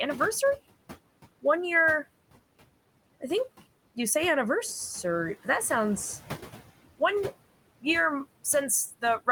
Anniversary? one year, I think you say anniversary, but that sounds one year since the